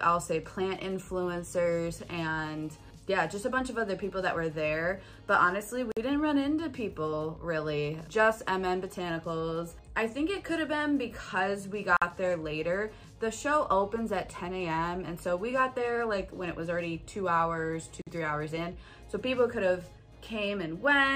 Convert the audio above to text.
I'll say plant influencers and yeah, just a bunch of other people that were there. But honestly, we didn't run into people really, just MN Botanicals. I think it could have been because we got there later. The show opens at 10 a.m. And so we got there like when it was already two hours, two, three hours in. So people could have came and went.